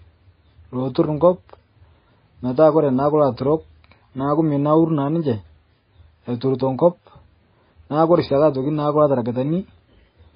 lotur nkopmetaa ore kulo aturok neaku menauru ninche eturito nkop neaku ore kulo tarakitani